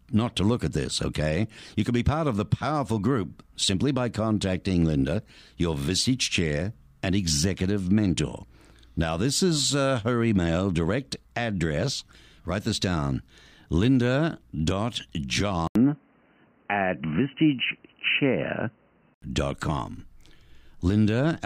not to look at this, okay? You can be part of the powerful group simply by contacting Linda, your Vistage Chair and Executive Mentor. Now, this is uh, her email, direct address. Write this down linda.john at com. Linda,